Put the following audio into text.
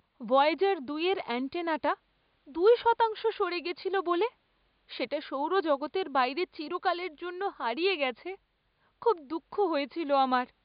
Voyager দুই এর অ্যান্টেনাটা দুই শতাংশ সরে গেছিল বলে সেটা সৌরজগতের বাইরে চিরকালের জন্য হারিয়ে গেছে, খুব দুঃখ হয়েছিল আমার।